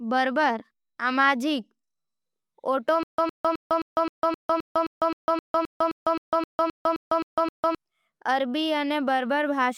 बर्बर अमाज़ीग, ओटोमन अरबी अने बर्बर भाषा